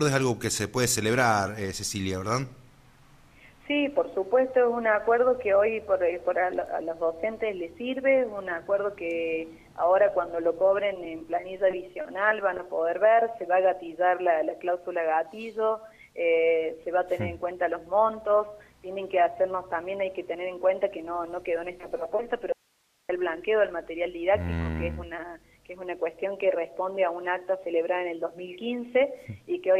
es algo que se puede celebrar, eh, Cecilia, ¿verdad? Sí, por supuesto, es un acuerdo que hoy por, por a, los docentes les sirve, es un acuerdo que ahora cuando lo cobren en planilla adicional van a poder ver, se va a gatillar la cláusula gatillo, eh, se va a tener en cuenta los montos, tienen que hacernos también, hay que tener en cuenta que no, no quedó en esta propuesta, pero el blanqueo del material didáctico, que es mm. una que es una cuestión que responde a un acta celebrada en el 2015 y que hoy